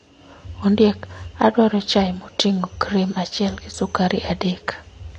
Ondiek, adwaro chai moting'o cream achiel gi sukari adek.